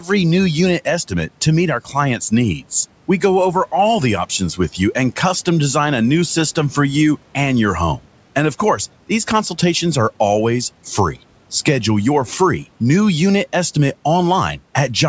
every new unit estimate to meet our clients' needs. We go over all the options with you and custom design a new system for you and your home. And of course, these consultations are always free. Schedule your free new unit estimate online at